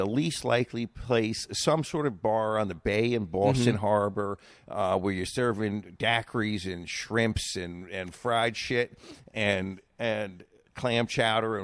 the least likely place, some sort of bar on the bay in Boston mm-hmm. Harbor uh, where you're serving daiquiris and shrimps and, and fried shit and and clam chowder